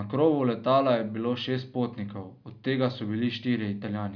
krovu letala je bilo šest potnikov, od tega so bili štirje Italijani.